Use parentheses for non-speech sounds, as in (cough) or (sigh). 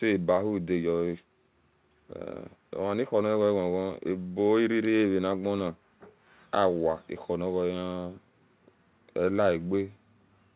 auhyidiyoa omanihr onige ghon ghon aborere avanigona awa ahro nigohi (hesitation) elife